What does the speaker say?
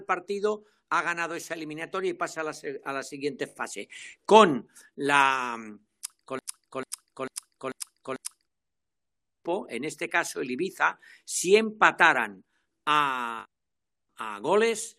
partido ha ganado esa eliminatoria y pasa a la, a la siguiente fase. Con la, con en este caso el Ibiza, si empataran a, a goles,